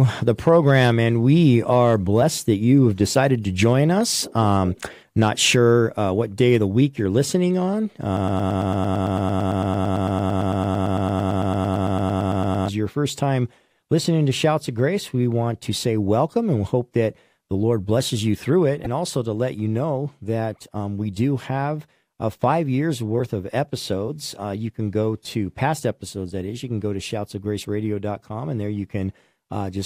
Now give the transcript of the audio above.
the program, and we are blessed that you have decided to join us. Um, not sure uh, what day of the week you're listening on, um, is your first time listening to Shouts of Grace, we want to say welcome and we hope that the Lord blesses you through it, and also to let you know that um, we do have uh, five years worth of episodes. Uh, you can go to past episodes, that is. You can go to shoutsofgraceradio.com, and there you can uh, just